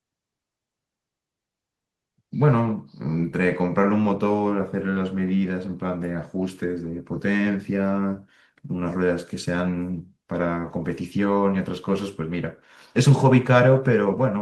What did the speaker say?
Bueno, entre comprarle un motor, hacerle las medidas en plan de ajustes de potencia, unas ruedas que sean para competición y otras cosas, pues mira, es un hobby caro, pero bueno,